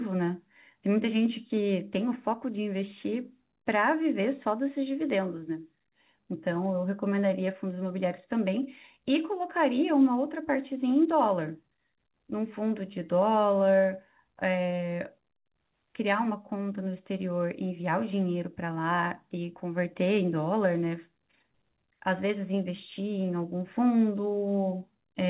né? Tem muita gente que tem o foco de investir para viver só desses dividendos, né? Então, eu recomendaria fundos imobiliários também e colocaria uma outra partezinha em dólar, num fundo de dólar, é, criar uma conta no exterior, e enviar o dinheiro para lá e converter em dólar, né? Às vezes investir em algum fundo.